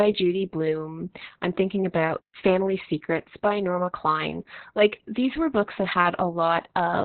by Judy Blume. I'm thinking about Family Secrets by Norma Klein. Like these were books that had a lot of